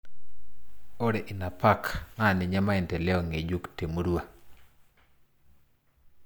Ore ina pak naa ninye maendeleo ngejuk te murua.